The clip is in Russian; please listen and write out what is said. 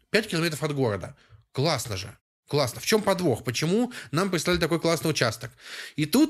5 километров от города. Классно же. Классно. В чем подвох? Почему нам прислали такой классный участок? И тут